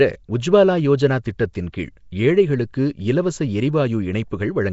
உஜ்வாலா யோஜனா திட்டத்தின்கீழ், ஏழைகளுக்கு இலவசஎரிவாயு இணைப்புகள்